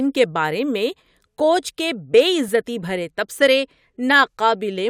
کے بارے میں کوچ کے بے عزتی بھرے تبصرے ناقابل